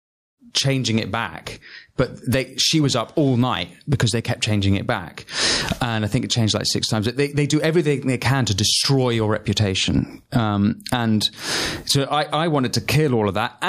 changing it back. But they, she was up all night because they kept changing it back, and I think it changed like six times. They, they do everything they can to destroy your reputation, um, and so I, I wanted to kill all of that.